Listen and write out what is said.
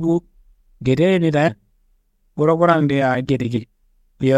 bowo, gedeye ni daaye nonimi. Nguro kuran di awo gedegede diye,